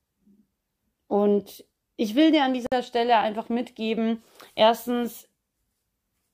Und ich will dir an dieser Stelle einfach mitgeben, erstens,